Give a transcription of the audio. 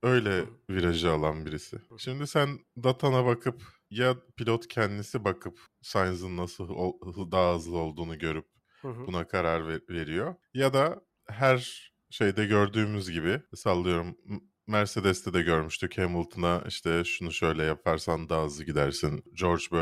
öyle virajı alan birisi. Şimdi sen datana bakıp ya pilot kendisi bakıp Sainz'ın nasıl daha hızlı olduğunu görüp buna karar ver- veriyor ya da her şeyde gördüğümüz gibi sallıyorum Mercedes'te de görmüştük Hamilton'a işte şunu şöyle yaparsan daha hızlı gidersin. George